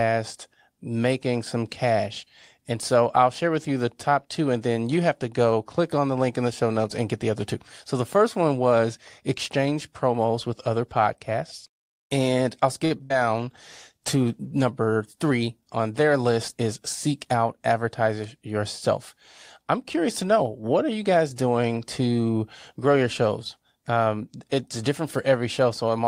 making some cash. And so I'll share with you the top two, and then you have to go click on the link in the show notes and get the other two. So the first one was exchange promos with other podcasts. And I'll skip down to number three on their list is seek out advertisers yourself. I'm curious to know what are you guys doing to grow your shows? Um, it's different for every show, so I'm